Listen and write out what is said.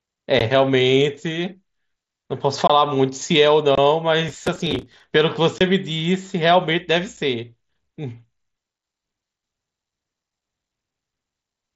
É, realmente, não posso falar muito se é ou não, mas assim, pelo que você me disse, realmente deve ser.